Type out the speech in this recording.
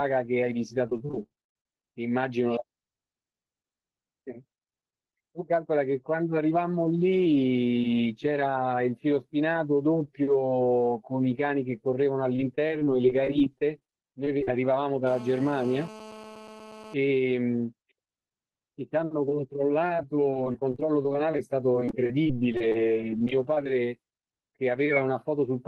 Praga che hai visitato tu, immagino. Tu calcola che quando arrivammo lì c'era il filo spinato doppio con i cani che correvano all'interno e le garitte. Noi vi- arrivavamo dalla Germania e, e ci hanno controllato, il controllo doganale è stato incredibile. Mio padre, che aveva una foto sul